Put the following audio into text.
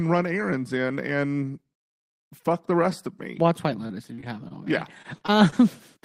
run errands in and fuck the rest of me. Watch White Lotus if you haven't already. Yeah. Um,